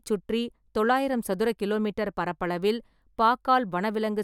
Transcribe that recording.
சுற்றி தொள்ளாயிரம் சதுர கிலோமீட்டர் பரப்பளவில் பாக்கால் வனவிலங்குச்